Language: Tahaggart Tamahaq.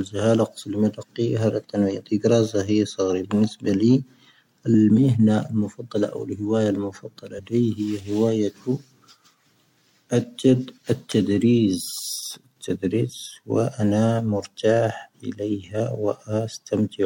ⵜ ⵎⵓⴼⴰⴷⴷⴰⵍⴰ ⵔⵉⵡⴰⵢⵉⵜ ⵀⵉⴷⵓ ⴰⵜⵜⴰⴷⵔⵉⵙ ⴰⵜⵜⵜⴰⴷⵔⵉⵙ ⵡⴰ ⴰⵏⴰ ⵎⵓⵔⵜⴰⵀ ⵉⵍⴰⵉⵀⴰ ⵡⴰ ⴽⵀⴰⵙⴰⵜⴰⵏ